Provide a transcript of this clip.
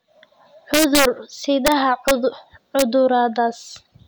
cudur-sidaha cuduradaas